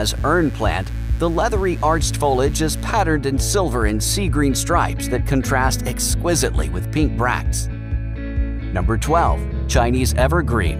as urn plant, the leathery arched foliage is patterned in silver and sea green stripes that contrast exquisitely with pink bracts. Number 12. Chinese